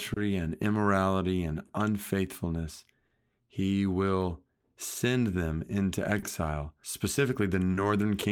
and immorality and unfaithfulness, he will send them into exile. Specifically, the northern